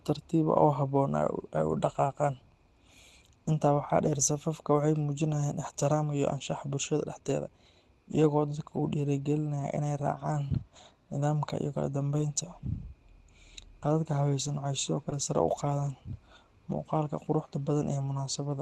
tartiib ah oo habboon ay u dhaqaaqaan. Intaa waxaa dheer, safafka waxay muujinayaan ixtiraamka iyo anshaxa bulshada dhexdeeda, iyagoo dadka ku dhiirrigelinaya inay raacaan nidaamka iyo kala dambeynta. Qadadka habaysan waxay sidoo kale sare u qaadaan muuqaalka quruxda badan ee munaasabadda,